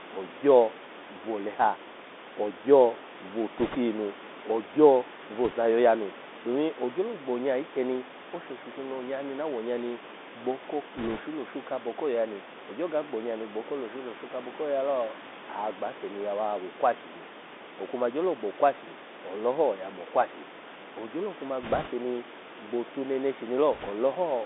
ogyo vo ole ha, ogyo votu kiyi nu, ogyo voza yoya nu domin ogyolo gbo onya ikyeni oshoshi shino onya ni na wo onya ni gboko loshu loshu kabo ko yoyani, ogyo ga gbo onya ni gboko loshu loshu kabo ko yoya lo agba ase ni yawa wo okwashi ni. Okuma gyolo gbo okwashi ole ho ya mo okwashi ni ogyolo kuma gba ase ni gbo otu neneshi lo, ole ho